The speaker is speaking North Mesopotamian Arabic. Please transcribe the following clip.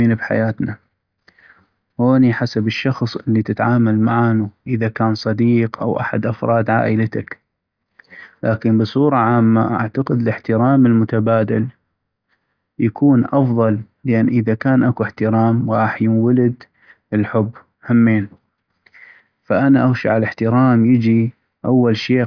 بحياتنا ، هوني حسب الشخص اللي تتعامل معانو اذا كان صديق أو احد أفراد عائلتك ، لكن بصورة عامة اعتقد الاحترام المتبادل يكون أفضل لأن اذا كان اكو احترام غاح ينولد الحب همين فانا اغشع الاحترام يجي اول شي